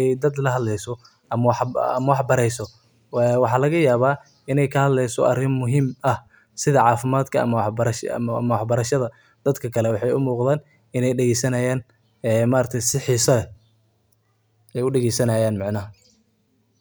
dad la hadleysoh amah waxbareysoh wa xalagayabah ini kahadleysoh arima muhim aah setha cafimdkaa amah waxbarashada dadkali waxay u muqdah inay degaha dagesanayan maaragtay si xeesa leeh u dageysanyin macanaha .